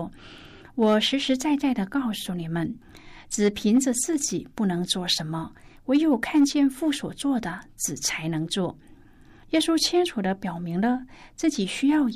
：“我实实在在的告诉你们，只凭着自己不能做什么，唯有看见父所做的，子才能做。”耶稣清楚的表明了自己需要依